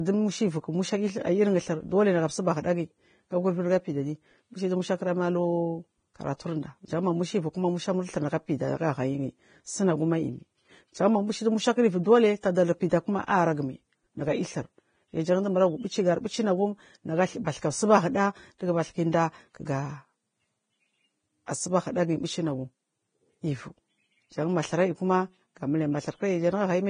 musha ivuku musha airyi thirgiyi dule gasuba ghudagiyiga gur ivigafeda di buci dumusha kiramailu karatunda musha ivukuma musha multhir nagafida naga hayimai sunagumai jan ma musha kir ivu dule tadal fidama aragumai mag air thir yajan dumuragu buchigari ɓuchi nagum gasiba hida naga basukan daa kigasuba hidagiyi buchinagu m ivu jan ma thir aiyi kuma gamu le ma thir kira i janaga hayimai